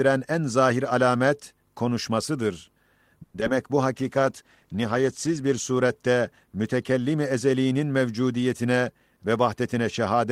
bildiren en zahir alamet konuşmasıdır. Demek bu hakikat nihayetsiz bir surette mütekellimi ezeliğinin mevcudiyetine ve vahdetine şehadet